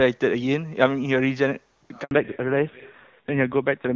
resurrected Again I mean he'll regenerate come back alive then he'll go back to the